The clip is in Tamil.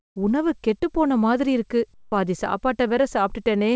உணவு கெட்டுப்போன மாதிரி இருக்கு, பாதி சாப்பாட்ட வேற சாப்பிட்டுட்டனே